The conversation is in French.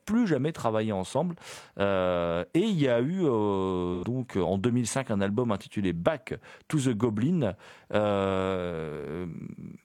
plus jamais travaillé ensemble. Euh, et il y a eu euh, donc en 2005 un album intitulé Back to the Goblin. Euh,